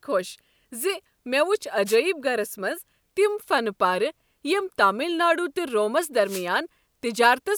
خۄش ز مےٚ وٗچھ عجٲیب گرس منٛز تم فن پارِ یم تامل ناڈوٗ تہٕ رومس درمیان تجارتس